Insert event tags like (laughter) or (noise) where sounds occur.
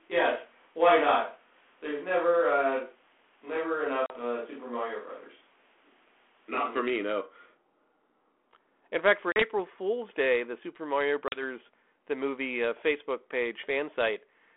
(laughs) yes, why not? There's never uh, never enough uh, Super Mario Brothers. Not for me, no. In fact, for April Fool's Day, the Super Mario Brothers the movie uh, Facebook page fan site